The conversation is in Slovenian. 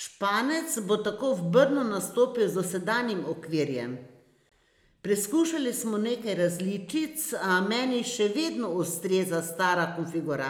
Španec bo tako v Brnu nastopil z dosedanjim okvirjem: "Preskušali smo nekaj različic, a meni še vedno ustreza stara konfiguracija.